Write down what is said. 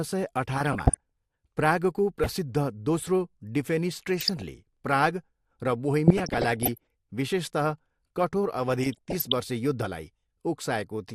सय अठारमा, प्रागको प्रसिद्ध दोस्रो डिफेनिस्ट्रेसनले प्राग र बोहेमियाका लागि विशेषतः कठोर अवधि तिस वर्षे युद्धलाई उक्साएको